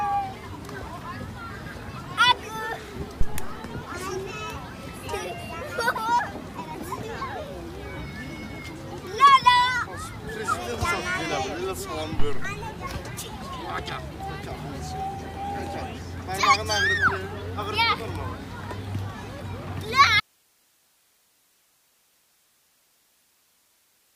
Anne. Lala. Bismillahirrahmanirrahim. Salam ver. Aja. Parmağın ağrıdı. Lala.